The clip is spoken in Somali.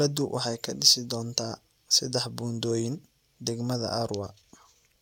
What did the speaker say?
waxay ka dhisi doontaa saddex buundooyin dagmada Arua.